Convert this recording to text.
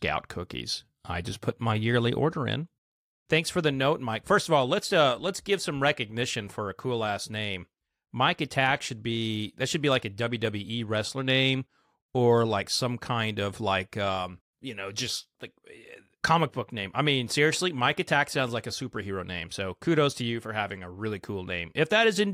Scout cookies. I just put my yearly order in. Thanks for the note, Mike. First of all, let's uh, let's give some recognition for a cool ass name. Mike Attack should be that should be like a WWE wrestler name or like some kind of like um, you know just like eh, comic book name. I mean, seriously, Mike Attack sounds like a superhero name. So kudos to you for having a really cool name. If that is